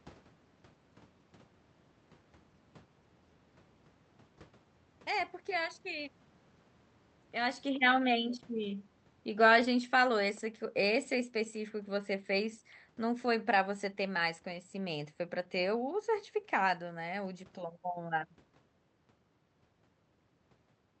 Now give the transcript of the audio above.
É, porque eu acho que eu acho que realmente, igual a gente falou, esse, aqui- esse específico que você fez não foi para você ter mais conhecimento, foi para ter o certificado, né? O diploma lá.